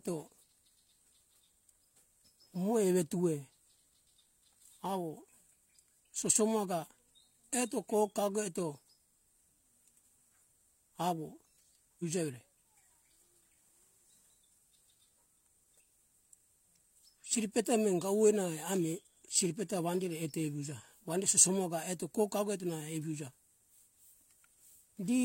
eto mo evetue awo sosomoaga eto ko kago eto awo ivujeore siripeto manga uwenae ami siripeto wandered ete wuja wande sosomoaga eto ko kago eto na evuja di